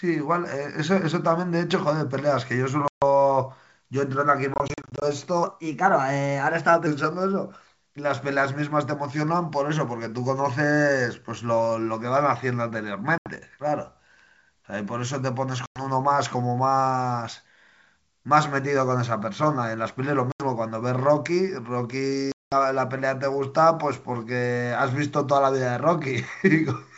Sí, igual, eh, eso, eso también, de hecho, joder, peleas, que yo solo, yo entreno aquí boxing y todo esto, y claro, eh, ahora he estado pensando eso, las peleas mismas te emocionan por eso, porque tú conoces, pues, lo, lo que van haciendo anteriormente, claro, O sea, y por eso te pones con uno más, como más, más metido con esa persona. En las pelis lo mismo, cuando ves Rocky, Rocky la, la pelea te gusta, pues porque has visto toda la vida de Rocky y, co-